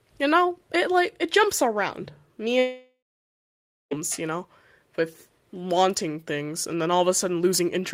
You know, it like it jumps around me problems, you know, with wanting things and then all of a sudden losing interest